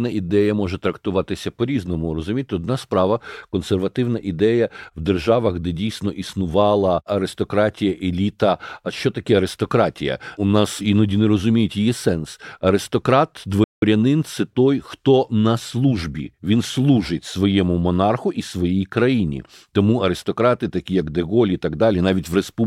ідея може трактуватися по-різному. Розумієте, одна справа консервативна ідея в державах, де дійсно існувала аристократія, еліта. А що таке аристократія? У нас іноді не розуміють її сенс. Аристократ, дворянин це той, хто на службі. Він служить своєму монарху і своїй країні. Тому аристократи, такі як Деголь і так далі, навіть в республіках,